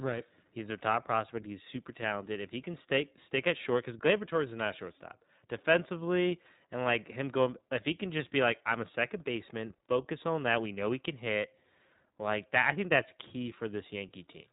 right? He's their top prospect. He's super talented. If he can stay, stick at short, because Gleyber Torres is not shortstop defensively, and like him going, if he can just be like, I'm a second baseman, focus on that. We know he can hit. Like that, I think that's key for this Yankee team.